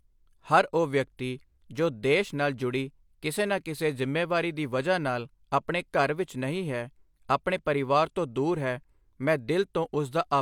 ਹਰ ਉਹ ਵਿਅਕਤੀ ਜੋ ਦੇਸ਼ ਨਾਲ ਜੁੜੀ ਕਿਸੇ ਨਾ ਕਿਸੇ ਜ਼ਿੰਮੇਵਾਰੀ ਦੀ ਵਜ੍ਹਾ ਨਾਲ ਆਪਣੇ ਘਰ ਵਿੱਚ ਨਹੀਂ ਹੈ, ਆਪਣੇ ਪਰਿਵਾਰ ਤੋਂ ਦੂਰ ਹੈ ਮੈਂ ਦਿਲ ਤੋਂ ਉਸ ਦਾ